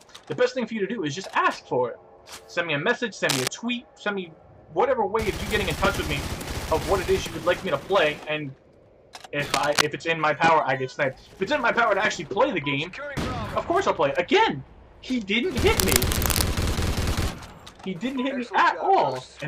the best thing for you to do is just ask for it. Send me a message, send me a tweet, send me whatever way of you getting in touch with me of what it is you would like me to play, and if I if it's in my power, I get sniped. If it's in my power to actually play the game, of course I'll play it. Again, he didn't hit me. He didn't hit me at all, and